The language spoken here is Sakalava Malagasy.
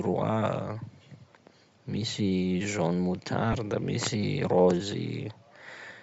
roi, misy jaune moutarde, misy rose i